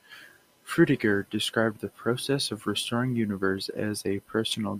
Frutiger described the process of restoring Univers as a personal